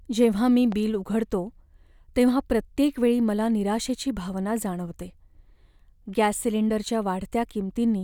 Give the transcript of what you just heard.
जेव्हा मी बिल उघडतो, तेव्हा प्रत्येक वेळी मला निराशेची भावना जाणवते. गॅस सिलिंडरच्या वाढत्या किंमतींनी